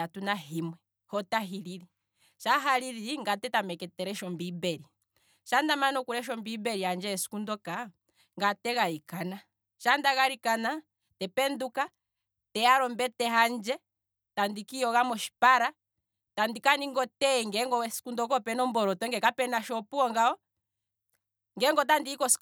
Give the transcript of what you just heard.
ndatu nahimwe, ho otahi lili, shaa ha lili ngaye ote tameke okulesha ombiimbeli handje hesiku ndoka, ngaye ote galikana, shaa nda galikana te penduka te yala ombete handje, tandi kiiyoga motshipala tandika ninga o tea ngeenge esiku ndoka esiku ndoka ngele opena omboloto, ngele kapunatsha esiku ndoka opuwo ngaano, ngeenge otehi kosikola